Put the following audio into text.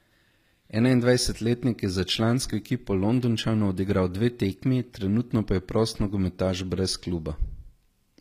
Enaindvajsetletnik je za člansko ekipo Londončanov odigral dve tekmi, trenutno pa je prost nogometaš brez kluba.